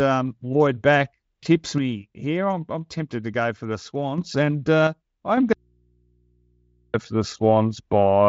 um, Lloyd back tips me here. I'm, I'm, tempted to go for the Swans, and uh, I'm going for the Swans